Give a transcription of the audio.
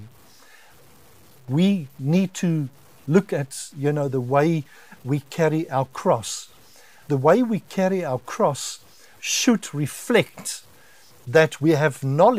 We need to look at, you know, the way we carry our cross. The way we carry our cross should reflect that we have